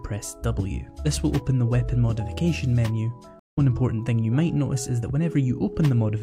press W. This will open the weapon modification menu one important thing you might notice is that whenever you open the